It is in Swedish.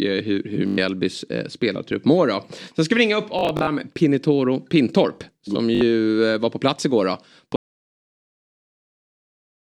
eh, hur, hur Mjällbys eh, spelartrupp mår. Då. Sen ska vi ringa upp Adam Pinitoro Pintorp som ju var på plats igår då, på